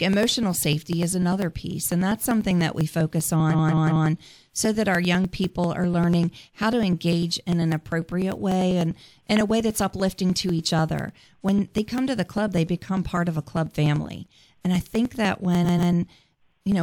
emotional safety is another piece, and that's something that we focus on so that our young people are learning how to engage in an appropriate way and in a way that's uplifting to each other. When they come to the club, they become part of a club family. And I think that when you know